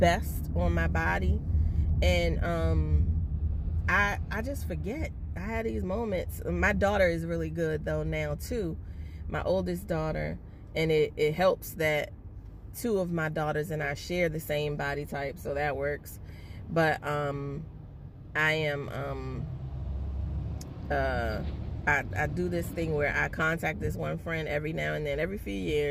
best on my body and um, I I just forget I had these moments. My daughter is really good though now too. My oldest daughter and it, it helps that two of my daughters and I share the same body type, so that works. But um I am um uh I, I do this thing where I contact this one friend every now and then, every few years.